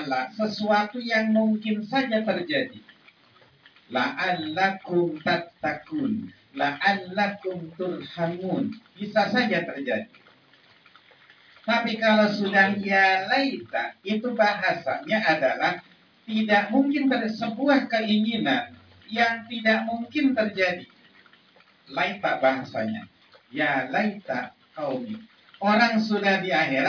Allah sesuatu yang mungkin saja terjadi. la la tattakun, kum turhamun. Bisa saja terjadi tapi kalau sudah ya laita, itu bahasanya adalah tidak mungkin ada sebuah keinginan yang tidak mungkin terjadi. Laita bahasanya. Ya laita kaum Orang sudah di akhirat